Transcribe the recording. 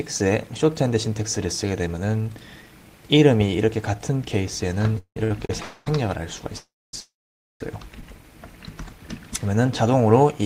쇼트핸드 신텍스를 쓰게 되면은 이름이 이렇게 같은 케이스에는 이렇게 생략을 할 수가 있어요. 그러면은 자동으로